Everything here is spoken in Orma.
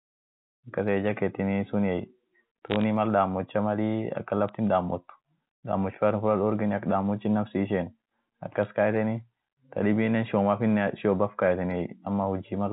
ak vestia jirti, dumii won mataat kayeteent jira ta harkiit neketeniit jira duum bisaanin daaket. ta muhimuan surwaliaf iyo fulaana, chachareko